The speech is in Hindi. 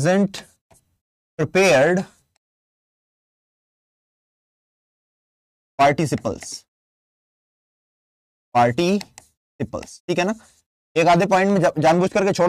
hasn't prepared participles participles ठीक है ना एक आधे पॉइंट में जानबूझ करके छोड़